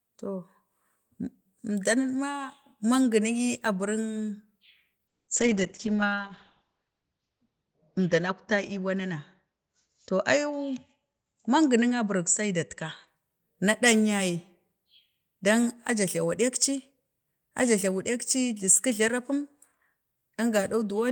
To əmdan ma, manginəəə a burəng saidatki, ma əndanaktai ii wanan, to ayuu mangunnaa a burəna saidatka, na ɗang ya ye, dan a ja jlau ɗekci, a ja jlawu ɗekei jisku jlarapun, dan gaɗau duwo